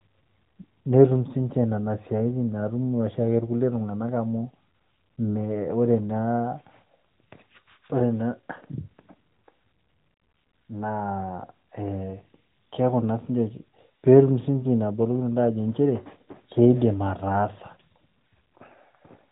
netumsinche nena siatin natum kulie tunganak .